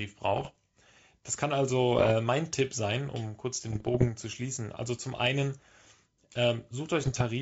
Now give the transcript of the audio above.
braucht. Das kann also äh, mein Tipp sein, um kurz den Bogen zu schließen. Also zum einen, ähm, sucht euch einen Tarif,